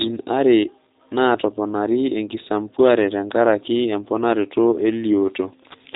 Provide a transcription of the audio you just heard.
are naatoponari enkisampuare tenkaraki emponaroto eliooto.